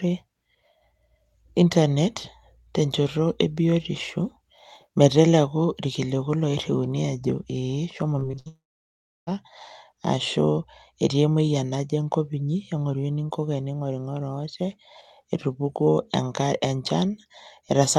intanet tenchoto ebiotisho meteleku ilkiliku loirriuni ajo ee shomo mikin'geri ashu etii emuoyian naje enkop inyi eng'oru eninkoko ening'oring'oro ate etupukuo enchan, etasupa